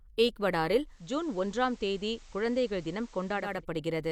ஈக்வடாரில், June ஒன்றாம் தேதி குழந்தைகள் தினம் கொண்டாடப்படுகிறது.